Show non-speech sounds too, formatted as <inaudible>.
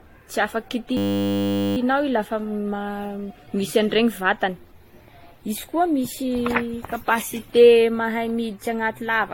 Tsy afaky kitihinao i lafa ma- misy an’regny vatany. Izy koa misy <noise> capacité mahay miditry agnaty lavaka